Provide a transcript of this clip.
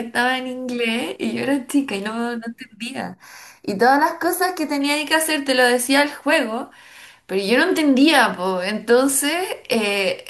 estaba en inglés y yo era chica y no, no entendía. Y todas las cosas que tenía que hacer te lo decía el juego, pero yo no entendía, po. Entonces, eh,